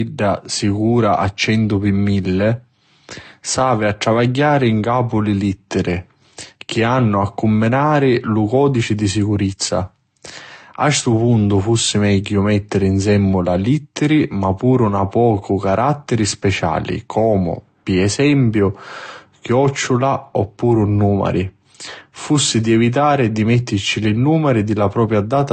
chidda sicura a centu pi milli, s'avi a travagghiari ncapu li lèttiri chi hannu a cumminari lu codici di sicurizza. A stu puntu fussi megghiu mettiri nsemmula lettiri ma puru carattiri speciali comu, pi esempiu, chiocciula oppuru numari. Fussi di evitari di mìttici li nùmari di la propria data